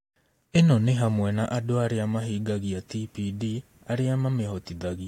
Ĩno nĩ hamwe na andũ arĩa mahingagia TPD, arĩa mamĩhotithagia,